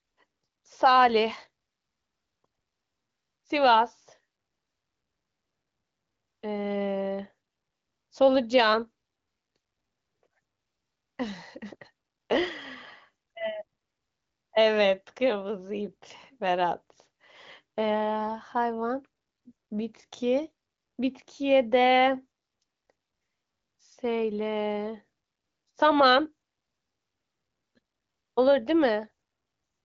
Salih, Sivas, ee, Solucan. Evet, kırmızı ip, Berat. Ee, hayvan, bitki. Bitkiye de S ile saman olur değil mi?